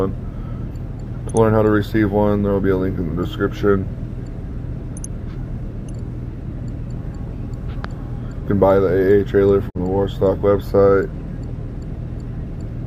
one. To learn how to receive one, there will be a link in the description. You can buy the AA trailer from the Warstock website.